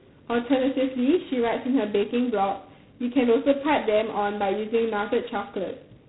alternatively she writes in her baking blog you can also pipe them on by using melted chocolate